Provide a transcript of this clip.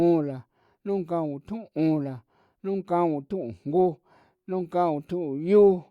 thoun la, nunkau thun'on la, nunkau tu jngu, nunkau tu yu,